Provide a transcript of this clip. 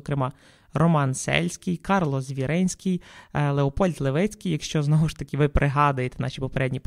зокрема, Роман Сельський, Карло Звіренський, е, Леопольд Левицький. Якщо знову ж таки ви пригадуєте наші попередні